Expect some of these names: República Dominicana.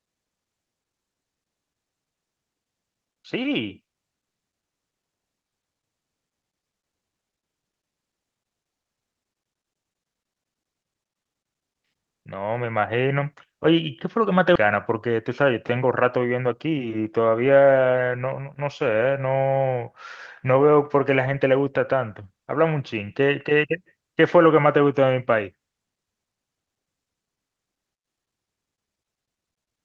Sí, no, me imagino. Oye, ¿y qué fue lo que más te Dominicana? Porque tú sabes, yo tengo rato viviendo aquí y todavía no, no, no sé, eh, no, no veo por qué la gente le gusta tanto. Háblame un chin, ¿qué, qué, qué qué fue lo que más te gustó de mi país?